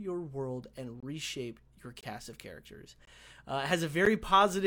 your world and reshape your cast of characters. Uh, it has a very positive